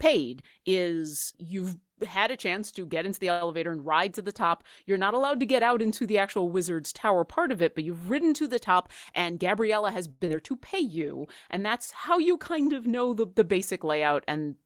paid: is you've had a chance to get into the elevator and ride to the top. You're not allowed to get out into the actual wizard's tower part of it, but you've ridden to the top and Gabriella has been there to pay you. And that's how you kind of know the, the basic layout and